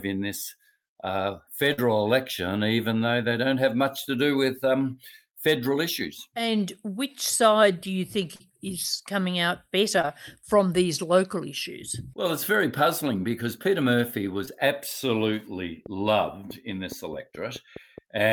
in this uh, federal election, even though they don't have much to do with um, federal issues. And which side do you think is coming out better from these local issues? Well, it's very puzzling because Peter Murphy was absolutely loved in this electorate. And